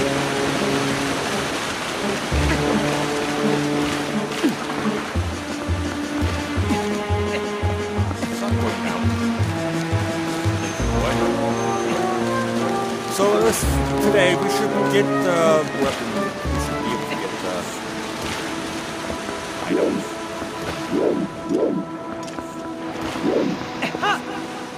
today we should get the uh, weapon.